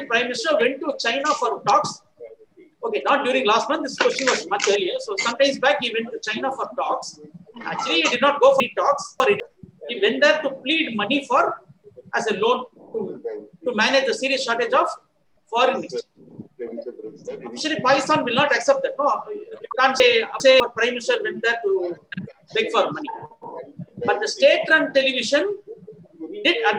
Prime Minister, went to China for talks. Okay, not during last month. This question was much earlier. So sometimes back he went to China for talks. Actually, he did not go for any talks. He went there to plead money for as a loan to, to manage the serious shortage of foreign exchange. Actually, Pakistan will not accept that. No, you can't say our prime minister went there to beg for money. But the state-run television did